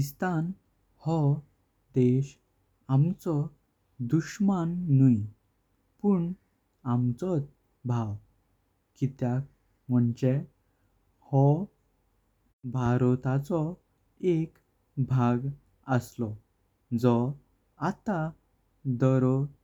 पाकिस्तान हो देश आमचो दुश्मन नुइ पण आमचोत। भाव कित्याक मुनचे हो भारताचो एक भाग आसलो जो आता दरो